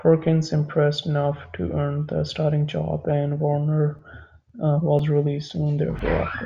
Perkins impressed enough to earn the starting job, and Warren was released soon thereafter.